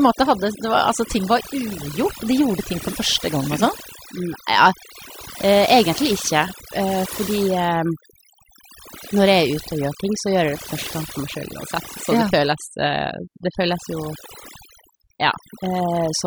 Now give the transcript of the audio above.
en måte hadde var, Altså, ting var ugjort. De gjorde ting for første gang og sånn. Ja, eh, egentlig ikke. Eh, fordi eh, når jeg er ute og gjør ting, så gjør jeg det for første gang for meg sjøl uansett. Så ja. det, føles, eh, det føles jo ja, eh,